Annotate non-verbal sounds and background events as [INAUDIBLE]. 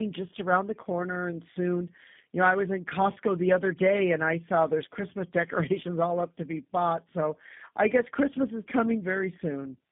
just around the corner and soon. You know, I was in Costco the other day and I saw there's Christmas [LAUGHS] decorations all up to be bought. So I guess Christmas is coming very soon.